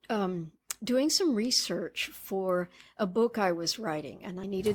um doing some research for a book I was writing, and I needed